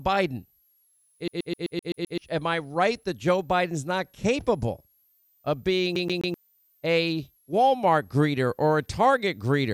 Biden? Is am I right that Joe Biden's not capable of being a Walmart greeter or a Target greeter?